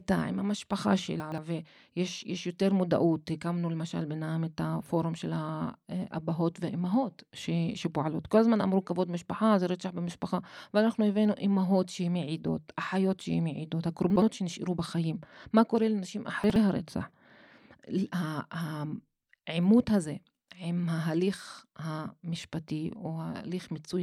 הייתה עם המשפחה שלה, ויש יותר מודעות. הקמנו למשל בינם את הפורום של האבהות והאימהות שפועלות. כל הזמן אמרו כבוד משפחה, זה רצח במשפחה, ואנחנו הבאנו אימהות שהן מעידות, אחיות שהן מעידות, הקורבנות שנשארו בחיים. מה קורה לנשים אחרי הרצח? העימות הזה עם ההליך המשפטי או הליך מיצוי